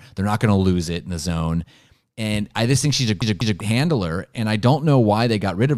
They're not going to lose it in the zone and I just think she's a handler. And I don't know why they got rid of